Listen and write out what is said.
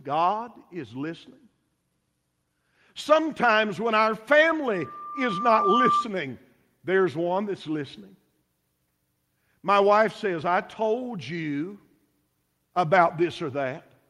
God is listening? Sometimes when our family is not listening, there's one that's listening. My wife says, I told you about this or that.